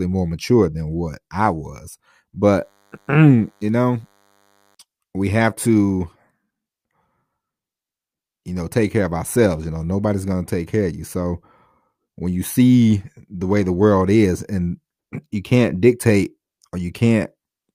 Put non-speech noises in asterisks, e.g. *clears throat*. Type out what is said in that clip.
more mature than what I was. But *clears throat* you know, we have to you know, take care of ourselves. You know, nobody's going to take care of you. So when you see the way the world is and you can't dictate or you can't